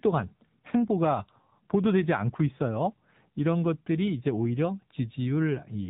동안 행보가 보도되지 않고 있어요. 이런 것들이 이제 오히려 지지율 이